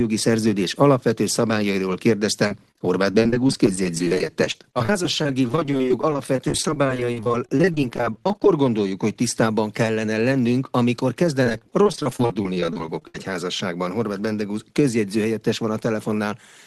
szerződés alapvető szabályairól kérdeztem Horváth Bendegúz közjegyzőhelyettest. A házassági vagyonjog alapvető szabályaival leginkább akkor gondoljuk, hogy tisztában kellene lennünk, amikor kezdenek rosszra fordulni a dolgok egy házasságban. Horváth Bendegúz közjegyzőhelyettes van a telefonnál.